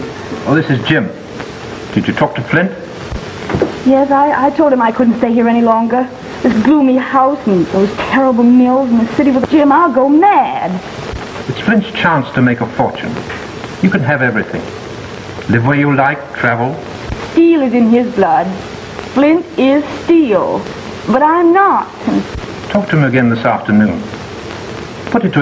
oh, this is Jim. Did you talk to Flint? Yes, I, I told him I couldn't stay here any longer. This gloomy house and those terrible mills and the city with Jim, I'll go mad. It's Flint's chance to make a fortune. You can have everything. Live where you like, travel. Steel is in his blood. Flint is steel. But I'm not. Talk to him again this afternoon. Put it to